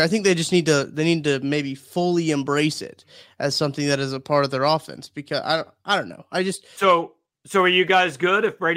I think they just need to they need to maybe fully embrace it as something that is a part of their offense because I I don't know. I just so so are you guys good if Brady